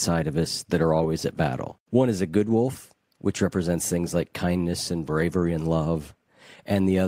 inside of us that are always at battle. One is a good wolf, which represents things like kindness and bravery and love, and the